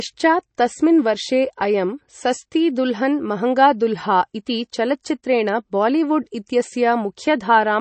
पश्चात् तस्मिन् वर्षे अयं सस्ती दुल्हन् महङ्गा दूल्हा इति चलच्चित्रेण बालिवुड् इत्यस्य मुख्यधारां